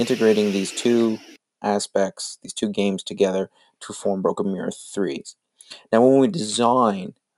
integrating these two aspects, these two games together to form Broken Mirror 3s. Now when we design